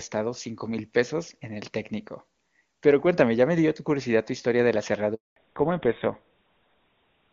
gastado cinco mil pesos en el técnico. Pero cuéntame, ya me dio tu curiosidad tu historia de la cerradura. ¿Cómo empezó?